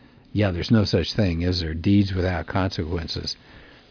Yeah, there's no such thing, is there? Deeds without consequences.